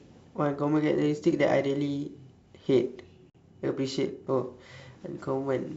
uncommon characteristic that I really hate appreciate oh uncommon